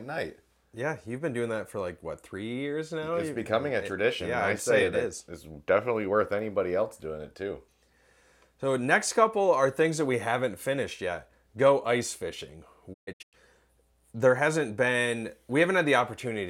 night yeah you've been doing that for like what three years now it's becoming a tradition it, yeah i say, say it, it is it's definitely worth anybody else doing it too so next couple are things that we haven't finished yet go ice fishing which there hasn't been we haven't had the opportunity